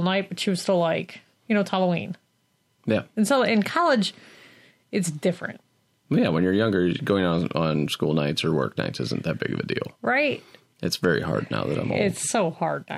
night, but she was still like, you know, it's Halloween. Yeah. And so in college, it's different. Yeah, when you're younger, going on on school nights or work nights isn't that big of a deal. Right. It's very hard now that I'm old. It's so hard